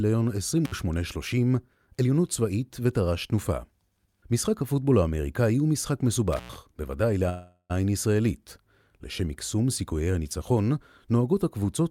גיליון 28-30, עליונות צבאית ותר"ש תנופה. משחק הפוטבול האמריקאי הוא משחק מסובך, בוודאי לעין ישראלית. לשם מקסום סיכויי הניצחון, נוהגות הקבוצות